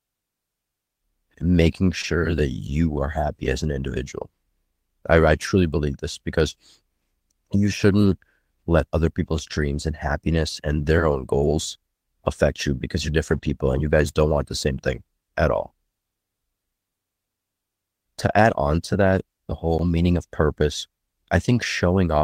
making sure that you are happy as an individual. I, I truly believe this because you shouldn't let other people's dreams and happiness and their own goals affect you because you're different people and you guys don't want the same thing at all. To add on to that, the whole meaning of purpose, I think showing up